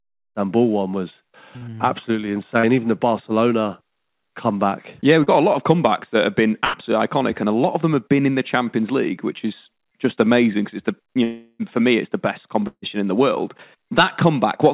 that Istanbul one was mm. absolutely insane. Even the Barcelona comeback. Yeah, we've got a lot of comebacks that have been absolutely iconic, and a lot of them have been in the Champions League, which is just amazing because it's the you for me it's the best competition in the world that comeback, what's